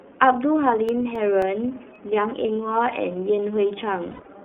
Abdul Halim Haron Liang Eng Hwa and Yan Hui Chang